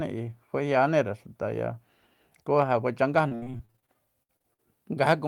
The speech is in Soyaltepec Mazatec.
ayi fayaníre xutaya ku ja kuacha ngajnijin nga